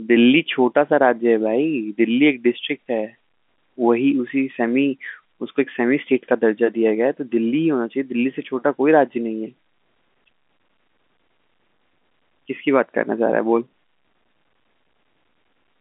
दिल्ली छोटा सा राज्य है भाई दिल्ली एक डिस्ट्रिक्ट है वही उसी सेमी उसको एक सेमी स्टेट का दर्जा दिया गया है तो दिल्ली ही होना चाहिए दिल्ली से छोटा कोई राज्य नहीं है किसकी बात करना चाह रहा है बोल